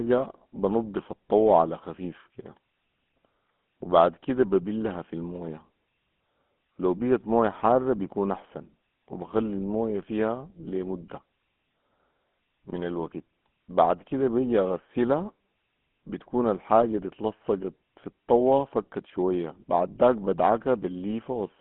حاجه بنضف الطوه علي خفيف كده وبعد كده ببلها في المويه ولو بقت مويه حاره بيكون احسن وبخلي المويه فيها لي مده من الوكت ،بعد كده بجي اغسلها بتكون الحاجه الاتلصقت في الطوه فكت شويه ،بعداك بدعكها بالليفه